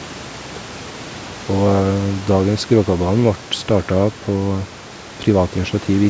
Og dagens Gråkallbanen vart starta på privat initiativ i